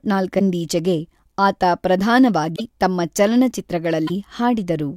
ಎಪ್ಪತ್ತ್ನಾಲ್ಕರಿಂದೀಚೆಗೆ ಆತ ಪ್ರಧಾನವಾಗಿ ತಮ್ಮ ಚಲನಚಿತ್ರಗಳಲ್ಲಿ ಹಾಡಿದರು.